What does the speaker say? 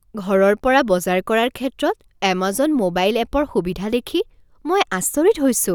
ঘৰৰ পৰা বজাৰ কৰাৰ ক্ষেত্ৰত এমাজন ম'বাইল এপৰ সুবিধা দেখি মই আচৰিত হৈছো।